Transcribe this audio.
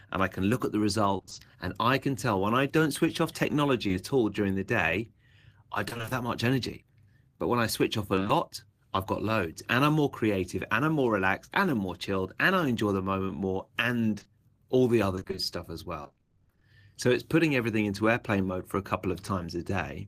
and I can look at the results and I can tell when I don't switch off technology at all during the day, I don't have that much energy. But when I switch off a lot, I've got loads and I'm more creative and I'm more relaxed and I'm more chilled and I enjoy the moment more and all the other good stuff as well. So it's putting everything into airplane mode for a couple of times a day,